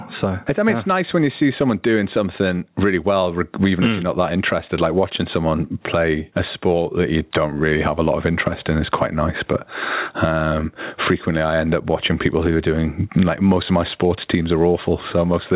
So I mean, yeah. it's nice when you see someone doing something really well, even if mm. you're not that interested. Like watching someone play a sport that you don't really have a lot of interest in is quite nice. But um, frequently, I end up watching people who are doing like most of my sports teams are awful. So most of